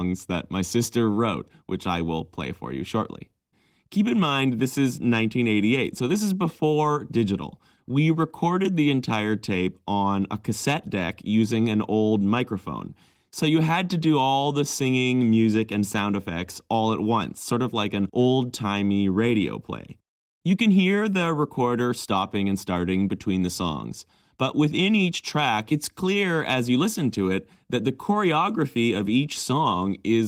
that my sister wrote, which I will play for you shortly. Keep in mind, this is 1988, so this is before digital. We recorded the entire tape on a cassette deck using an old microphone. So you had to do all the singing, music, and sound effects all at once, sort of like an old timey radio play. You can hear the recorder stopping and starting between the songs, but within each track, it's clear as you listen to it that the choreography of each song is